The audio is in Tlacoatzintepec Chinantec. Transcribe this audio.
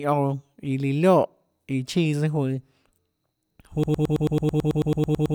ouã iã lùã lioè iã chiã tsøã juøå juøå